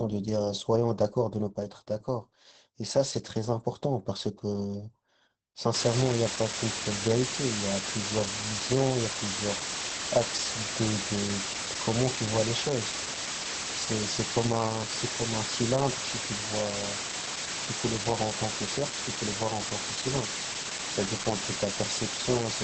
de dire, euh, soyons d'accord de ne pas être d'accord. Et ça, c'est très important parce que Sincèrement, il n'y a pas qu'une seule vérité, il y a plusieurs visions, il y a plusieurs axes de, de, de comment tu vois les choses. C'est, c'est comme un, c'est comme un cylindre, si tu le vois, tu peux le voir en tant que cercle, tu peux le voir en tant que cylindre. Ça dépend de ta perception, ça